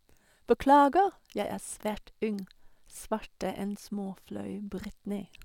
- Beklager, jeg er svært ung, svarte en småflau Britney.